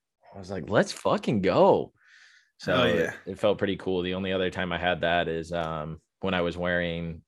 I was like, "Let's fucking go." So oh, yeah. it, it, felt pretty cool. The only other time I had that is um, when I was wearing